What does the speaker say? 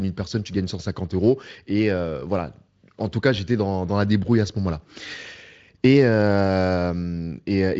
une personne, tu gagnes 150 euros. Et voilà. En tout cas, j'étais dans, dans la débrouille à ce moment-là. Et, euh, euh, et,